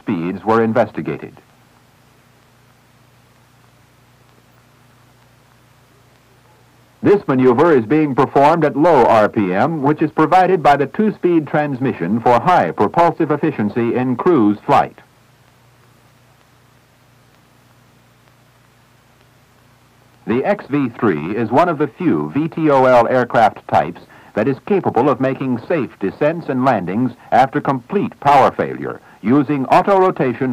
speeds were investigated. This maneuver is being performed at low RPM, which is provided by the two-speed transmission for high propulsive efficiency in cruise flight. The XV-3 is one of the few VTOL aircraft types that is capable of making safe descents and landings after complete power failure using autorotation